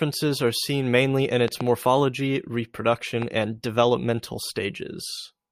differences are seen mainly in its morphology, reproduction, and developmental stages.